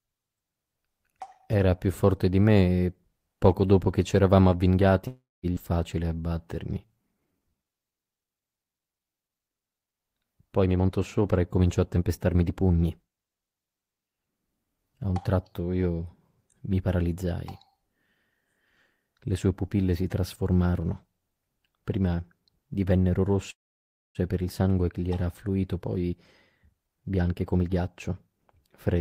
Era più forte di me e poco dopo che ci eravamo avvinghiati gli facile abbattermi. Poi mi montò sopra e cominciò a tempestarmi di pugni. A un tratto io mi paralizzai. Le sue pupille si trasformarono. Prima divennero rosse per il sangue che gli era affluito, poi bianche come il ghiaccio,